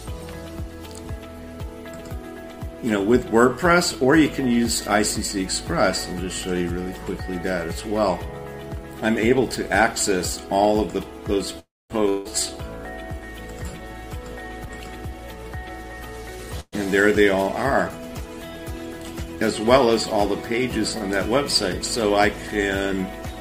you know with WordPress or you can use ICC Express. I'll just show you really quickly that as well. I'm able to access all of the, those posts And there they all are, as well as all the pages on that website. So I can,